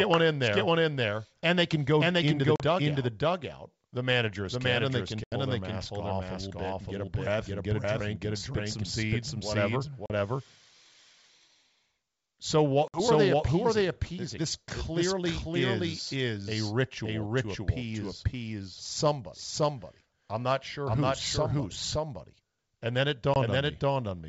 Let's get one in there. And they can go into the dugout, the managers can, and they can pull their mask off a little bit and get a breath and get a drink and spit some seeds and whatever. So, what, who are they appeasing? This clearly is a ritual to appease somebody. I'm not sure who, somebody. And then it dawned on me.